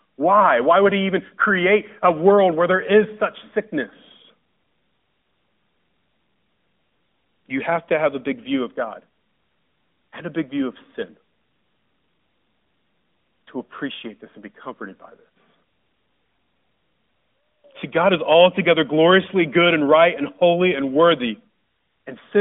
Why? Why would He even create a world where there is such sickness? You have to have a big view of God and a big view of sin to appreciate this and be comforted by this. See, God is altogether gloriously good and right and holy and worthy. And sin